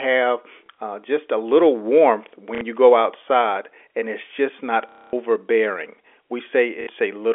have uh, just a little warmth when you go outside, and it's just not overbearing. We say it's a little